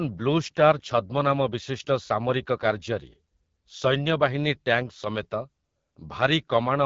blue star' ଛଦ୍ମନାମ ବିଶିଷ୍ଟ ସାମରିକ କାର୍ଯ୍ୟରେ, ସୈନ୍ୟବାହିନୀ ଟ୍ୟାଙ୍କ୍ ସମେତ ଭାରୀ କମାଣ